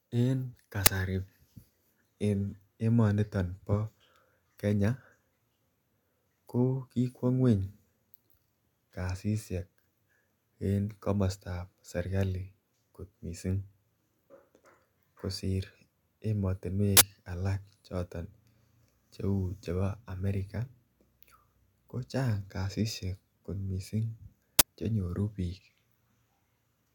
En kasari en emoniton bo Kenya ko kikwo ngweny kasisiek en serkalit kosir emet ab America ole chang kasisiek chenyoru biik